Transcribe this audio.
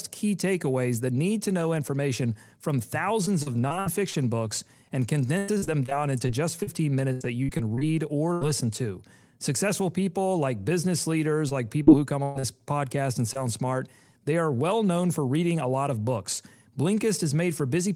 key takeaways, the need to know information from thousands of nonfiction books, and condenses them down into just 15 minutes that you can read or listen to. Successful people, like business leaders, like people who come on this podcast and sound smart, they are well known for reading a lot of books. Blinkist is made for busy